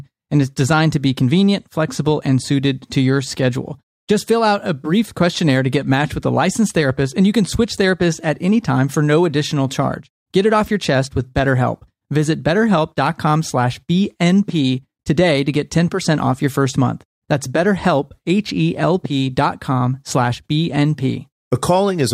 and it's designed to be convenient, flexible, and suited to your schedule. Just fill out a brief questionnaire to get matched with a licensed therapist, and you can switch therapists at any time for no additional charge. Get it off your chest with BetterHelp. Visit betterhelp.com slash BNP today to get 10% off your first month. That's betterhelp, H-E-L-P dot com slash BNP. A calling is